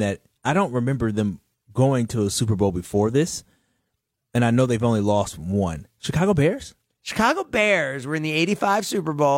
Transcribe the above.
that I don't remember them going to a Super Bowl before this, and I know they've only lost one. Chicago Bears? Chicago Bears were in the 85 Super Bowl.